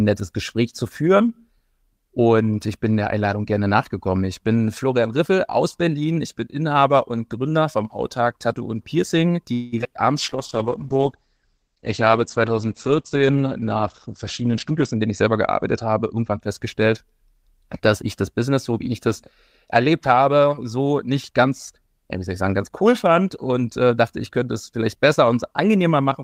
nettes Gespräch zu führen. Und ich bin der Einladung gerne nachgekommen. Ich bin Florian Riffel aus Berlin. Ich bin Inhaber und Gründer vom Autark Tattoo und Piercing, direkt am Schloss Charlottenburg. Ich habe 2014 nach verschiedenen Studios, in denen ich selber gearbeitet habe, irgendwann festgestellt, dass ich das Business, so wie ich das erlebt habe, so nicht ganz äh, wie soll ich sagen, ganz cool fand und äh, dachte, ich könnte es vielleicht besser und angenehmer machen